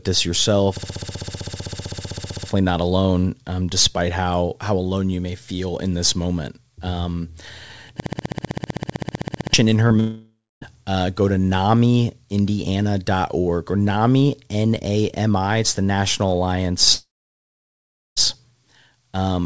this yourself, definitely not alone, um, despite how how alone you may feel in this moment. Um, now, in her Uh, go to namiindiana.org or NAMI, N A M I. It's the National Alliance Illness. Um,